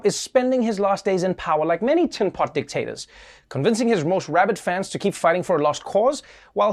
is spending his last days in power like many tin pot dictators, convincing his most rabid fans to keep fighting for a lost cause while